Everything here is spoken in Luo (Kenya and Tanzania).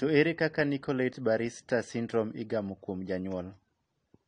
To ere kaka Nicolaides Baraitser syndrome igamo kuom jonyuol?